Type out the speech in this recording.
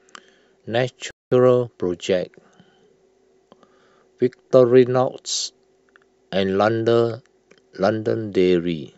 Natural Project Victorinoxs and London London Dairy